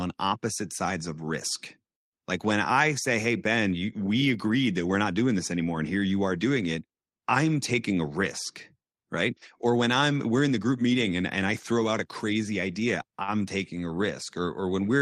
on opposite sides of risk. Like when I say, hey, Ben, you, we agreed that we're not doing this anymore, and here you are doing it, I'm taking a risk, right? Or when I'm we're in the group meeting and, and I throw out a crazy idea, I'm taking a risk. Or, or when we're